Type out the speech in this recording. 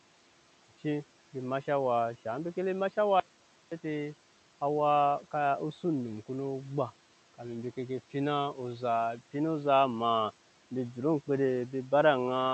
nanci mbi masha awa shaŋ mbi le ke masha awa bete awaa osu onum ko no gba kamin mbi ke ke fina ozaa fina ozaa ma mbi jut oŋmkpede mbi ba ed'aŋa